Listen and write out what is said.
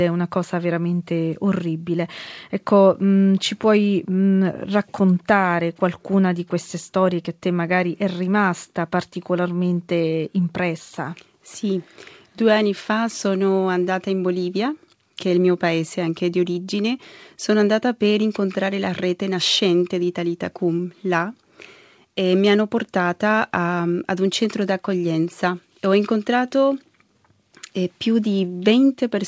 è una cosa veramente orribile. Ecco, mh, mm, ci puoi mh, mm, raccontare qualcuna di queste storie che a te magari è rimasta particolarmente impressa? Sì, due anni fa sono andata in Bolivia che è il mio paese anche di origine, sono andata per incontrare la rete nascente di Talita là e mi hanno portata a, ad un centro d'accoglienza. ho incontrato eh, più di 20